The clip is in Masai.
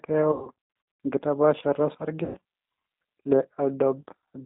keyau enkitapaashata osarge le ALDOB